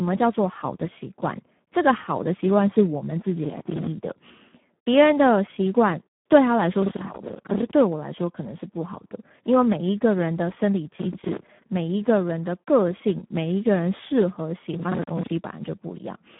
么叫做好的习惯？这个好的习惯是我们自己来定义的。别人的习惯对他来说是好的，可是对我来说可能是不好的，因为每一个人的生理机制、每一个人的个性、每一个人适合喜欢的东西本来就不一样。